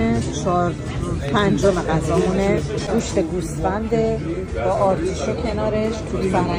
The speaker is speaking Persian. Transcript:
چار پنجم غذامونه گوشت گوسفنده با آرتیشو کنارش تو فرنگی